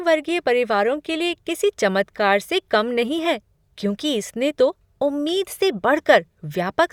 वर्गीय परिवारों के लिए किसी चमत्कार से कम नहीं है क्योंकि इसने तो उम्मीद से बढ़ कर व्यापक